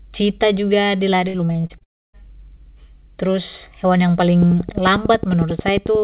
ceetah juga de lari lumayan cepat. Trus hewan yang paling lambat menurut saya tu